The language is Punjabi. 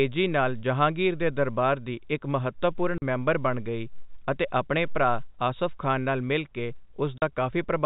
ਤੇਜ਼ੀ ਨਾਲ ਜਹਾਂਗੀਰ ਦੇ ਦਰਬਾਰ ਦੀ ਇੱਕ ਮਹੱਤਵਪੂਰਨ ਮੈਂਬਰ ਬਣ ਗਈ ਅਤੇ ਆਪਣੇ ਭਰਾ ਆਸਫ ਖਾਨ ਨਾਲ ਮਿਲ ਕੇ ਉਸ ਦਾ ਕਾਫ਼ੀ ਪ੍ਰਭਾਵ